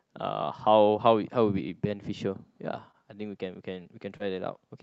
uh how how will how will it be in beneficial ya I think we can we can try it out